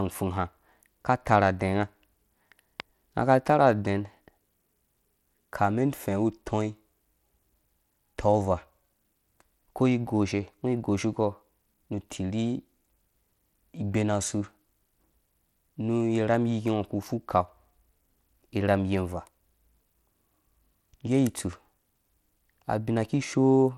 pfung ha aka atar adeã nga. unga aka itar adɛɛ̃ ukamin ufɛ̃ uwu utuĩ utɔɔva, uko igoshe. ungo igoshukɔ nu utirhi igbenasu nu irham iyi ngo uku upfu ukau irham iyi uvaa nggea itsu abina ikishoo